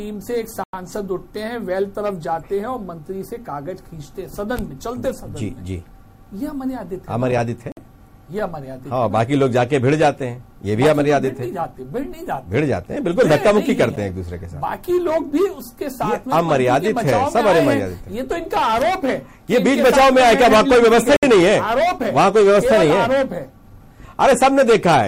Team से एक सांसद उठते हैं वेल तरफ जाते हैं और मंत्री से कागज खींचते हैं सदन में चलते सदन जी में। जी ये मर्यादित है मर्यादित है ये मर्यादित हाँ बाकी लोग जाके भिड़ जाते हैं ये भी अमर्यादित है भिड़ नहीं जाते भिड़ जाते हैं बिल्कुल धक्का मुक्की करते हैं एक दूसरे के साथ बाकी लोग भी उसके साथ अमर्यादित है सब अरे है ये तो इनका आरोप है ये बीच बचाव में आया क्या कोई व्यवस्था ही नहीं है आरोप है वहां कोई व्यवस्था नहीं है आरोप है अरे सबने देखा है